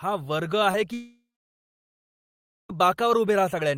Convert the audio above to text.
हा वर्ग आहे की बाकावर उभे राहा सगळ्यांनी!